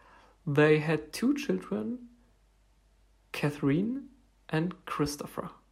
They had two children, Catherine and Christopher.